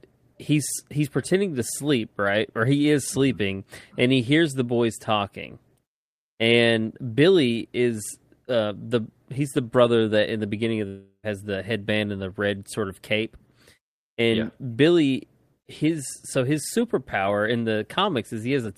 he's he's pretending to sleep, right? Or he is mm-hmm. sleeping, and he hears the boys talking, and Billy is uh, the he's the brother that in the beginning of has the headband and the red sort of cape. And yeah. Billy his so his superpower in the comics is he has a